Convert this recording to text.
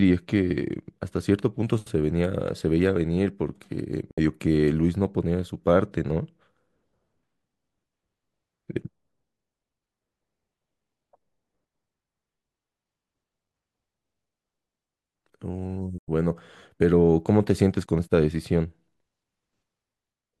y es que hasta cierto punto se venía, se veía venir porque medio que Luis no ponía de su parte, ¿no? Uy, bueno, pero ¿cómo te sientes con esta decisión?